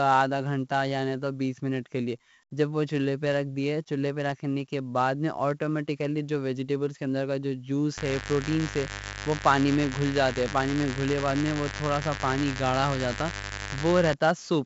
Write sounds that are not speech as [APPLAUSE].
آدھا گھنٹا، یعنی تو [HESITATION] بیس منٹ کے لیے جب وہ چولے پہ رکھ دیے، چولے پہ رکھنے کے بعد میں آٹومیٹکلی جو ویجیٹیبلز کے اندر کا جو جوس ہے، پروٹینز ہے، وہ پانی میں گھل جاتے ہیں پانی میں گھلنے کے بعد وہ تھوڑا سا پانی گاڑھا ہو جاتا، وہ رہتا سوپ